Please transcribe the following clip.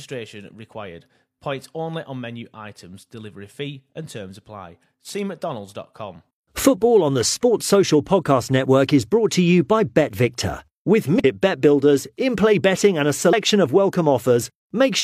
registration required. Points only on menu items. Delivery fee and terms apply. See mcdonalds.com. Football on the Sports Social Podcast Network is brought to you by BetVictor. With mixed market bet builders, in play betting, and a selection of welcome offers, make